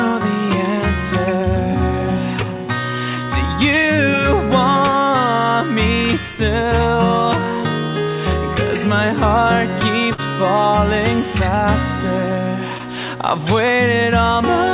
know the answer Do you want me to? Cause my heart keeps falling faster I've waited all my